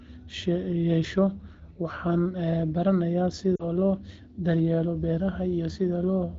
yeesho waxaan baranayaa sida loo daryeelo beeraha iyo sida loo